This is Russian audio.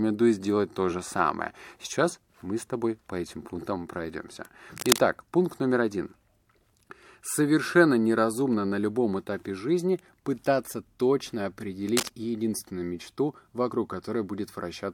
рекомендую сделать то же самое. Сейчас мы с тобой по этим пунктам пройдемся. Итак, пункт номер один. Совершенно неразумно на любом этапе жизни пытаться точно определить единственную мечту, вокруг которой будет вращаться